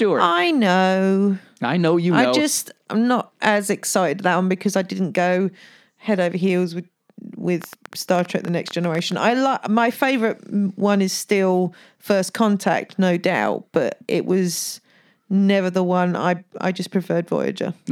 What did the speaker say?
Stewart. I know. I know you. Know. I just I'm not as excited that one because I didn't go head over heels with with Star Trek: The Next Generation. I like my favorite one is still First Contact, no doubt, but it was never the one I I just preferred Voyager.